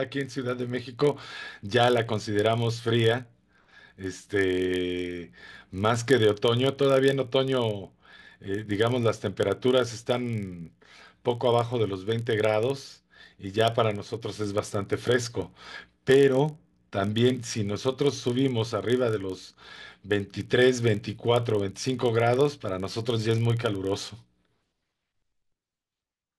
aquí en Ciudad de México ya la consideramos fría, este, más que de otoño. Todavía en otoño, eh, digamos, las temperaturas están poco abajo de los 20 grados y ya para nosotros es bastante fresco. Pero también si nosotros subimos arriba de los 23, 24, 25 grados, para nosotros ya es muy caluroso.